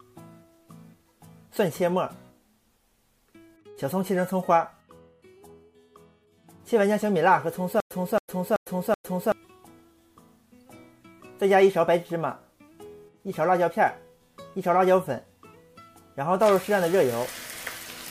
蒜切末，小葱切成葱花。切完将小米辣和葱蒜再加一勺白芝麻，一勺辣椒片，一勺辣椒粉，然后倒入适量的热油，